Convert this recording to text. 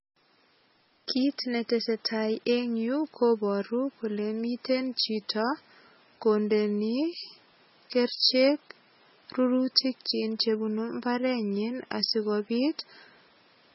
Kit ne tesetai eng yu kobaru kole miten chito kondeni kerichek rurutikyik chebunu imbaret nyin asigopit